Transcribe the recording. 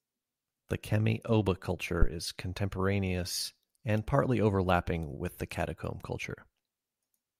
The Kemi Oba culture is contemporaneous and partly overlapping with the Catacomb culture.